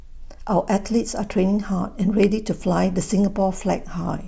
our athletes are training hard and ready to fly the Singapore flag high